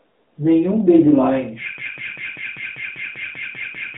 Nenhum baselines